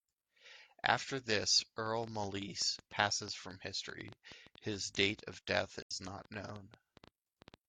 After this, Earl Malise passes from history; his date of death is not known.